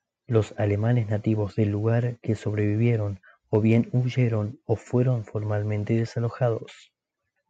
Los alemanes nativos del lugar que sobrevivieron, o bien huyeron o fueron formalmente desalojados.